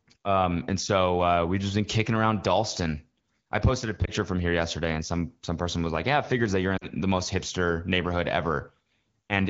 um, and so uh, we've just been kicking around Dalston. I posted a picture from here yesterday, and some some person was like, "Yeah, figures that you're in the most hipster neighborhood ever," and